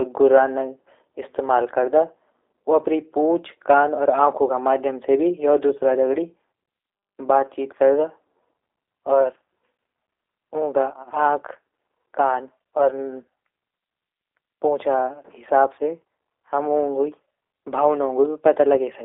गुर्राने इस्तेमाल करदा उ अपरि पूँछ कान और आँखूँ ग माध्यम से भी य दूसरा दगड़ी बातचीत करदा और ऊँगा आँख कान और पूँछा हिसाब से हम ऊँगी भावनाओं ग भी पता लगे सकदा।